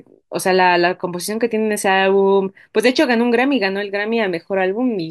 o sea, la, la composición que tiene ese álbum, pues de hecho ganó un Grammy, ganó el Grammy a mejor álbum y